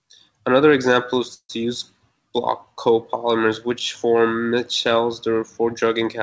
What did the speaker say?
Another example is to use block co-polymers, which form micelles for drug